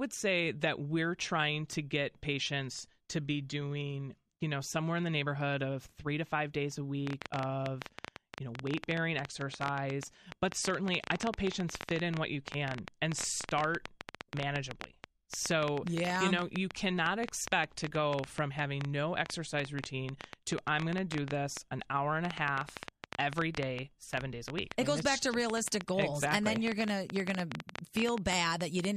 would say that we're trying to get patients to be doing, you know, somewhere in the neighborhood of three to five days a week of, you know, weight bearing exercise. But certainly, I tell patients fit in what you can and start manageably. So, yeah. you know, you cannot expect to go from having no exercise routine to I'm going to do this an hour and a half every day, 7 days a week. It goes back to realistic goals exactly. and then you're going to you're going to feel bad that you didn't